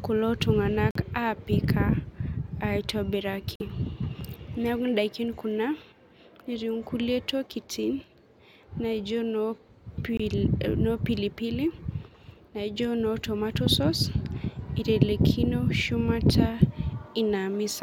kulo tunganak apika aitobiraki neaku ndakin kuna netii nkulie tolitin naijo no pilipili, tomato sauce amu itelekino shumata inamisa.